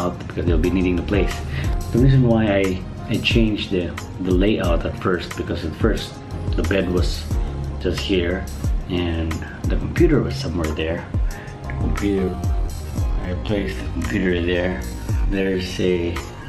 out because they'll be needing the place the reason why I I changed the, the layout at first because at first the bed was was here and the computer was somewhere there. The computer, I placed the computer there. There's a,